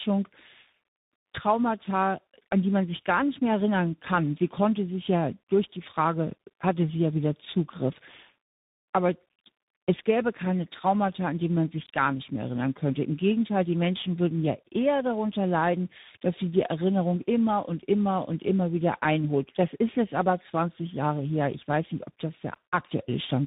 Traumata, an die man sich gar nicht mehr erinnern kann. Sie konnte sich ja durch die Frage, hatte sie ja wieder Zugriff aber es gäbe keine Traumata, an die man sich gar nicht mehr erinnern könnte. Im Gegenteil, die Menschen würden ja eher darunter leiden, dass sie die Erinnerung immer und immer und immer wieder einholt. Das ist jetzt aber 20 Jahre her. Ich weiß nicht, ob das der aktuelle Stand